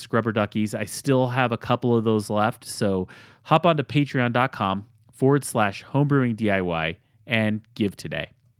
Scrubber Duckies. I still have a couple of those left. So hop on to patreon.com forward slash homebrewing DIY and give today.